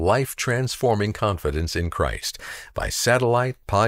life transforming confidence in Christ by satellite,